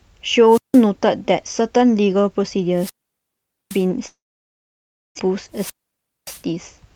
she noted that certain legal procedures been boost justice